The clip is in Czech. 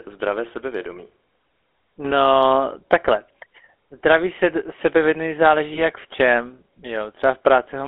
zdravé sebevědomí. No, takhle. Zdraví se, sebevědomí záleží jak v čem. Jo, třeba v práci ho